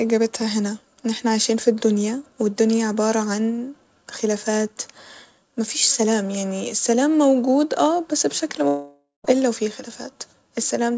اجابتها هنا ، إن احنا عايشين ف الدنيا والدنيا عبارة عن خلافات مفيش سلام يعني السلام موجود اه بس بشكل الا لو في خلافات السلام